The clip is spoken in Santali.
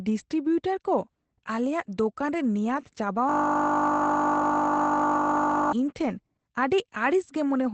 ᱰᱤᱥᱴᱨᱤᱵᱩᱴᱟᱨ ᱠᱚ ᱟᱞᱮᱭᱟᱜ ᱫᱳᱠᱟᱱ ᱨᱮ ᱱᱮᱭᱟᱫ ᱪᱟᱵᱟᱣᱟᱱ ᱤᱧᱴᱷᱮᱱ ᱟᱹᱰᱤ ᱟᱹᱲᱤᱥᱜᱮ ᱢᱚᱱᱮ